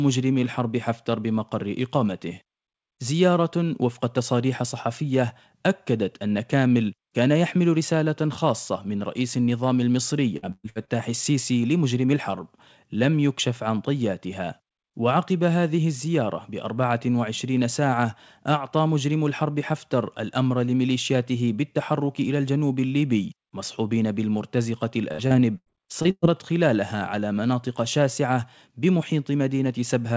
مجرم الحرب حفتر بمقر إقامته زيارة وفق تصاريح صحفية أكدت أن كامل كان يحمل رسالة خاصة من رئيس النظام المصري عبد الفتاح السيسي لمجرم الحرب لم يكشف عن طياتها وعقب هذه الزيارة بأربعة وعشرين ساعة أعطى مجرم الحرب حفتر الأمر لميليشياته بالتحرك إلى الجنوب الليبي مصحوبين بالمرتزقة الأجانب سيطرت خلالها على مناطق شاسعة بمحيط مدينة سبها